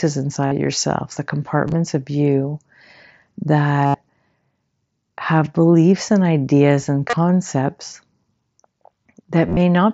inside yourself, the compartments of you that have beliefs and ideas and concepts that may not